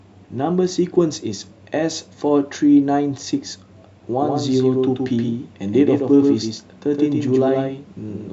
number sequence is S four three nine six one zero two P and date of birth is thirteen July one